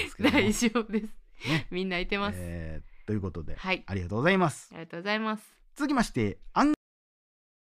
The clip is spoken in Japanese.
すけど大丈夫です、ね、みんないてます、えーということで、はいありがとうございますありがとうございます続きましてアン